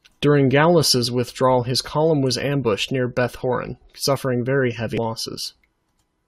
During Gallus's withdrawal his column was ambushed near Beth Horon, suffering very heavy losses.